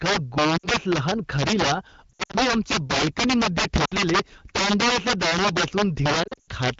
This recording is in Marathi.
एका गोंडस लहान खारीला आम्ही आमच्या बाल्कनीमध्ये ठेवलेले तांदळाचे दाणे बसून धीराने खाताना